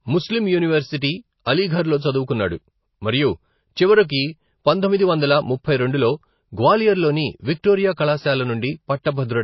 ముస్లిం university, అలీఘర్లో చదువుకున్నాడు మరియు చివరకు పంతొమ్మిది వందల ముప్పై రెండులో గ్వాలియర్లోని విక్టోరియా కళాశాల నుండి పట్టభద్రుడయ్యాడు.